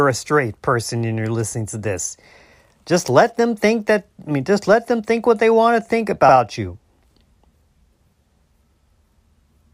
a straight person and you're listening to this. Just let them think that, I mean, just let them think what they want to think about you.